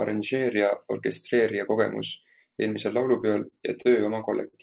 arranžeerija-orkestreerija kogemus eelmisel laulupeol ja töö oma